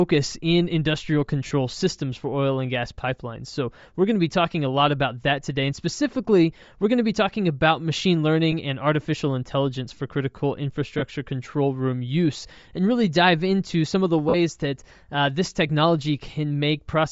focus in industrial control systems for oil and gas pipelines. So, we're going to be talking a lot about that today. And specifically, we're going to be talking about machine learning and artificial intelligence for critical infrastructure control room use and really dive into some of the ways that uh, this technology can make processes